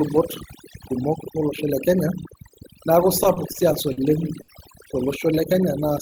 toolubot kumok olosho le Kenya ,niaku sapuk siasa tolosho le Kenya naa